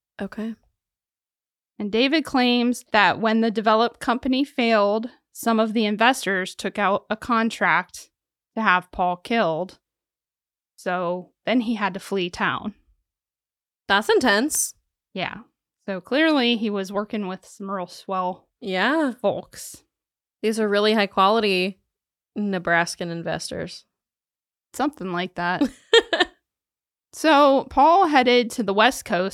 Okay. And David claims that when the developed company failed, some of the investors took out a contract to have Paul killed. So then he had to flee town. That's intense. Yeah. So clearly he was working with some real swell yeah folks. These are really high quality Nebraskan investors. Something like that. so Paul headed to the West Coast